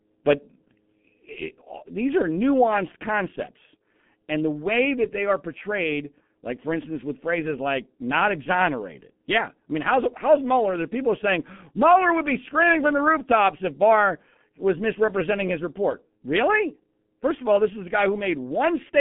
but it, these are nuanced concepts and the way that they are portrayed like for instance with phrases like not exonerated yeah i mean how's, how's mueller the people are saying mueller would be screaming from the rooftops if barr was misrepresenting his report really first of all this is a guy who made one